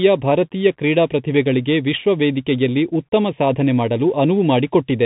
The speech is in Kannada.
ಭಾರತೀಯ ಕ್ರೀಡಾ ಪ್ರತಿಭೆಗಳಿಗೆ ವಿಶ್ವ ವೇದಿಕೆಯಲ್ಲಿ ಉತ್ತಮ ಸಾಧನೆ ಮಾಡಲು ಅನುವು ಮಾಡಿಕೊಟ್ಟಿದೆ